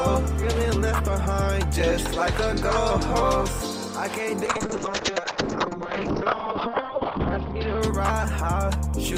flow. Feeling left behind, just like a gold host can't do you like that. I'm like, no ho. Ask me to ride high, shoot